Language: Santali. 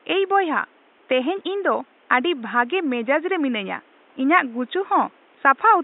ᱮᱭ ᱵᱚᱭᱦᱟ ᱾ ᱛᱮᱦᱮᱧ ᱤᱧ ᱫᱚ ᱟᱹᱰᱤ ᱵᱷᱟᱜᱮ ᱢᱮᱡᱟᱡ ᱨᱮ ᱢᱤᱱᱟᱹᱧᱟ ᱾ ᱤᱧᱟᱜ ᱜᱩᱪᱩ ᱦᱚᱸ ᱥᱟᱯᱷᱟ